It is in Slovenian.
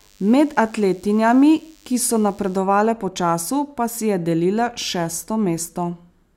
Med atletinjami, ki so napredovale po času, pa si je delila šesto mesto.